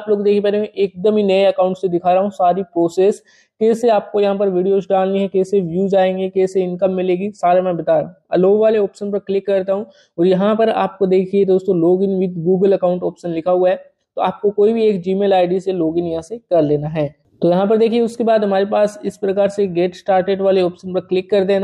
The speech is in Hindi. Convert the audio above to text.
लोग देख पा रहे हैं एकदम ही नए अकाउंट से दिखा रहा हूँ सारी प्रोसेस कैसे आपको यहाँ पर वीडियोस डालनी है कैसे व्यूज आएंगे कैसे इनकम मिलेगी सारे मैं बता रहा हूँ अलो वाले ऑप्शन पर क्लिक करता हूँ और यहाँ पर आपको देखिए दोस्तों log in with Google account option लिखा हुआ है तो आपको कोई भी एक जीमेल मेल से लॉग इन यहाँ से कर लेना है तो यहाँ पर देखिए उसके बाद हमारे पास इस प्रकार से गेट स्टार्टेड वाले ऑप्शन पर क्लिक कर देना